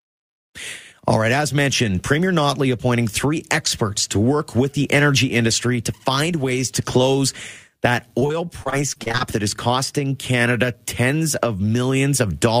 All right, as mentioned, Premier Notley appointing three experts to work with the energy industry to find ways to close that oil price gap that is costing Canada tens of millions of